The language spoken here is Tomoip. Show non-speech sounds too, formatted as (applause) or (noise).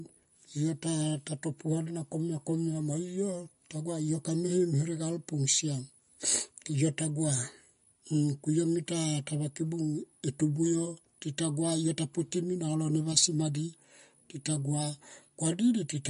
yo ta to puana komia mo yo tagua yo kame him herek alum yo. (noise) yo ta gua yo mita vaki bung e tubu yo tita gua yo mi ta poti min alo ne vasima tita gua ko anini tita